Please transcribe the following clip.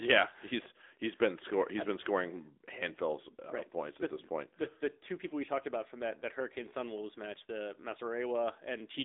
Yeah, he's he's been score he's been scoring handfuls of right. points the, at this point. The, the two people we talked about from that that Hurricane Sun Wolves match, the Masarewa and